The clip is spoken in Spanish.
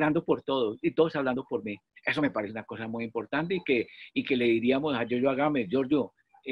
hablando por todos y todos hablando por mí. Eso me parece una cosa muy importante y que, y que le diríamos a Giorgio Agame, Giorgio,